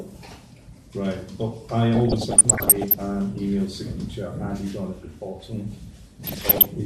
right, but I always have my um, email signature added on at the bottom of